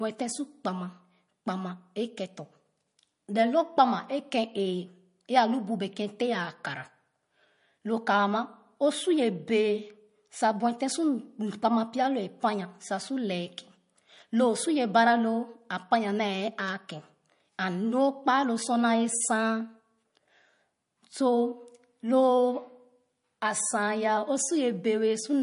bueteh su kpa ma kpa ma e kentɔ then loo kpa ma ken ee e ahi bu bee ken teh aa kara lo ka ama o su ye bee sa buefen su kpama pia lo apan yan su lɛɛ ken loo su baraloo apan ran naa aaken And lo o kpaa lo sor naa san so too asan aya osu ye bee wɛɛ su